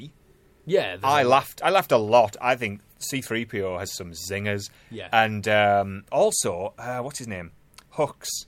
Yeah, I laughed. I laughed a lot. I think C3PO has some zingers. Yeah, and um, also uh, what's his name, Hux.